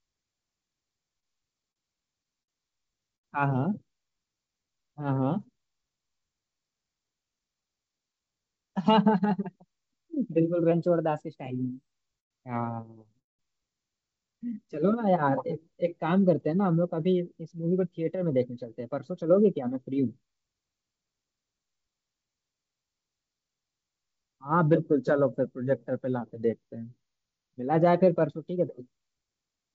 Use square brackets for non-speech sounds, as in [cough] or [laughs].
हाँ हाँ हाँ हाँ [laughs] बिल्कुल रणछोड़ दास के स्टाइल में हाँ चलो ना यार एक एक काम करते हैं ना हम लोग अभी इस मूवी को थिएटर में देखने चलते हैं परसों चलोगे क्या मैं फ्री हूँ हाँ बिल्कुल चलो फिर प्रोजेक्टर पे लाके देखते हैं मिला जाए फिर परसों ठीक है भाई